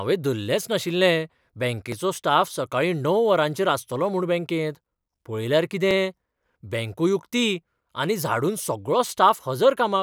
हावें धल्लेंच नाशिल्लें बँकेचो स्टाफ सकाळीं णव वरांचेर आसतलो म्हूण बँकेंत. पळयल्यार किते? बँकूय उक्ती आनी झाडून सगळो स्टाफ हजर कामाक!